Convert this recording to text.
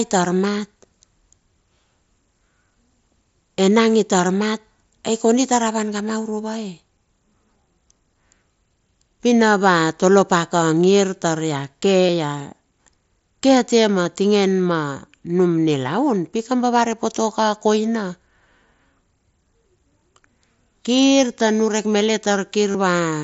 itar mat enang itar mat ai kondi tara van kama uruvae? Pi na ava tolo paka a ngir tar ia ke ia ke atie ma tingen ma num nilaun. pikaba va re potoka akoina. Kirta niurek malet tar kir va